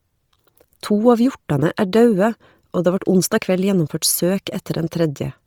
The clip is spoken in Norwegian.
To av hjortane er daude, og det vart onsdag kveld gjennomført søk etter den tredje.